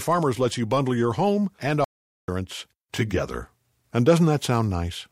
Farmers lets you bundle your home and insurance together. And doesn't that sound nice?